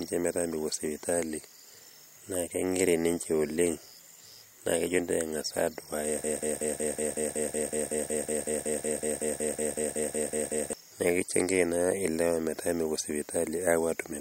ninje metaa mepuo sipitali, naa kinkiri ninje oleng' neeku kejo peengas aduaaya oleng'.neeku kichangia ina ilewa metaa mepuo sipitali aatum